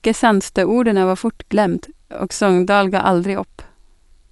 Sandstø-ordene var fort glemt, og Sogndal ga aldri opp.